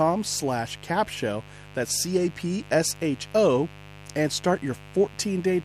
slash capsho, that's C-A-P-S-H-O, and start your 14 day